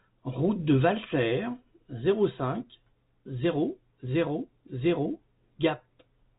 Route de Valserres, zéro cinq, zéro zéro zéro Gap